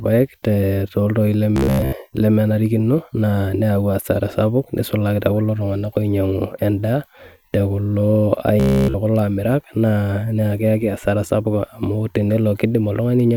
orpaek toltoi lemenarikino naa neyaua asara sapuk nisulaki tekulo tung'anak oinyang'u endaa, tekulo ainyang'u tekulo amirak naa na keeki asara sapuk amu keku tenelo kidim oltung'ani ainyang'u